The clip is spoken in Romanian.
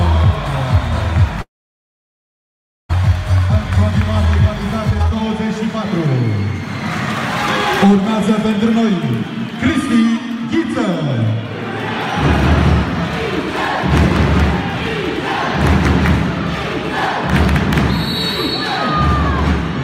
Urmează pentru noi